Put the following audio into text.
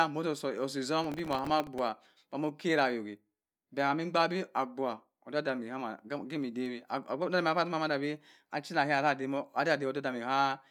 osi ozum bi mo hama abgubha cha mo kari ayok-a, odam-odami kama adawi, kafa awobumanda bi atza bami odam odami ke